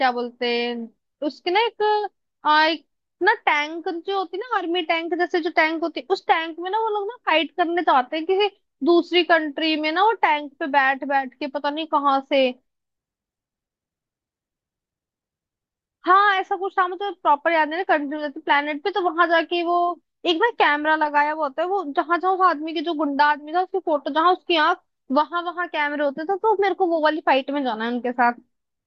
क्या बोलते हैं उसके ना एक आ, एक ना टैंक जो होती है ना आर्मी टैंक जैसे जो टैंक होती है उस टैंक में ना वो लोग ना फाइट करने जाते हैं किसी दूसरी कंट्री में ना वो टैंक पे बैठ बैठ के पता नहीं कहाँ से हाँ ऐसा कुछ था मुझे प्रॉपर याद नहीं कंट्री में प्लेनेट पे तो वहां जाके वो एक ना कैमरा लगाया हुआ होता है वो जहां जहां उस आदमी की जो गुंडा आदमी था उसकी फोटो जहां उसकी आंख वहां वहां कैमरे होते थे तो मेरे को वो वाली फाइट में जाना है उनके साथ